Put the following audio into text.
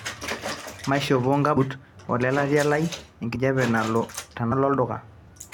maishopo nkabuut olelatia lai e nkijape tenalo olduka